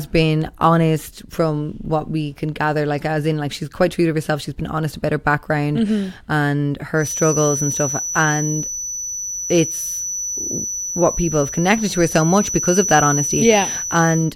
been honest from what we can gather. Like, as in, like she's quite true to herself. She's been honest about her background mm-hmm. and her struggles and stuff. And it's what people have connected to her so much because of that honesty. Yeah. And